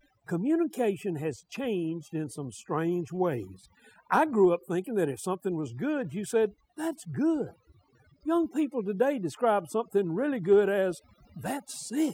Communication has changed in some strange ways. I grew up thinking that if something was good, you said, That's good. Young people today describe something really good as, That's sick.